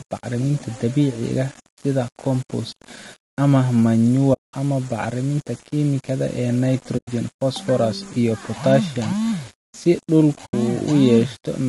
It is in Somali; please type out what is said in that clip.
bacriminta dabiiciga ah sida compost ama manure, ama bacriminta kiimikada ah ee nitrogen, phosphorus, iyo potassium si dhulka uu u yeesho